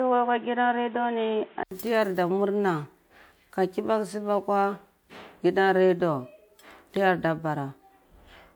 subawa akwa gidan radio ni anti yar da murna ma kibaku subwa kwa gidan radiu tiyarda bwar